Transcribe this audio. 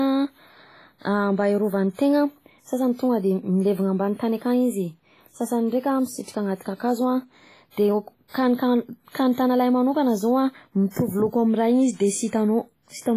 an mba hiarovany tegna an, sasany tonga de milevina ambany tany akany izy, sasany ndreka misitrika anaty kakazo an, de, ka ny- ka ny tanalahy manokana zao an, mitovy loko amin’ny raha iny izy de sy hitanao, sy hitanao